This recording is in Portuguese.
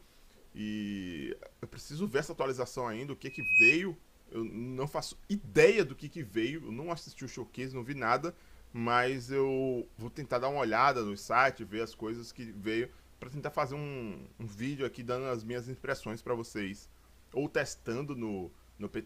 E eu preciso ver essa atualização ainda, o que, é que veio. Eu não faço ideia do que, é que veio. Eu não assisti o showcase, não vi nada mas eu vou tentar dar uma olhada no site, ver as coisas que veio para tentar fazer um, um, vídeo aqui dando as minhas impressões para vocês, ou testando no, no